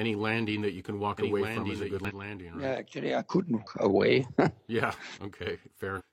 any landing that you can walk away from is a good Yeah, actually, I couldn't away. yeah. Okay. Fair